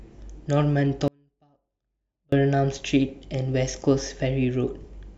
Normanton Bernam Street and West Coast Ferry Road